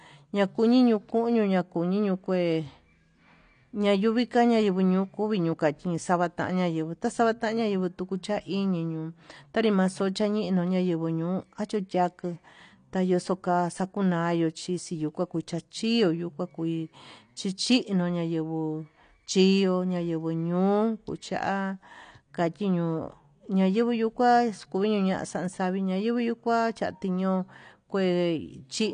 Ñakuñiño koño ña'a kuñiño kué ñayuvika ña'a kumiño komi yika'a chixavataña yenguo xavataña yenguo tuku cha'a iñi, ño'o tanri maxoka yenguo tanri ñoñuu achuyakia tayuxuka xakunañu chí, chiya kucha chiu yuu kuá kui chichino nayenguó chiyuu nayenguo ño'o cha'a kachiño nayenguo yuu kuá, kuño ña'a xandavi mayenguo yuu kua chatiño kuei chiño